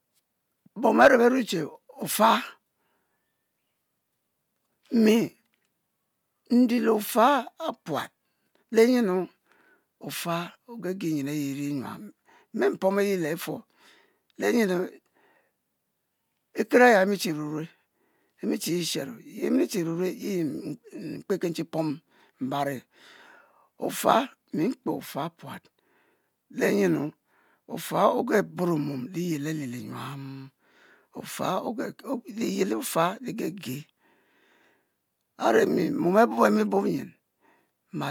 bom a're berue che-ofa mi nri le-ofa puat lenyenu? ofo ogege nyen ayi iri nyuam, mmi pom e-yi le efuo le-nyenu? etere aya emichi shishero he-emicherurue yi mkpe nchi pom mbaro eyi, ofa mi nkpe ofa puat lenyenu? ofa oge-buro liyel alilinyuam, o'fa liye ali le-o'fo ligege, a're mi mon abube mi bab nyen, mmal